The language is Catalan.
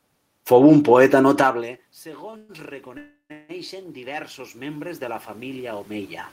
Fou un poeta notable segons reconeixen diversos membres de la família omeia.